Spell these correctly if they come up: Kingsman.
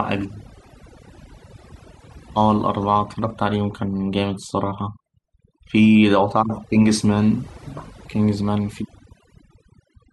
اجزاء اه الاربعه اتفرجت عليهم كان جامد الصراحه في لو تعرف كينجز مان كينجز مان في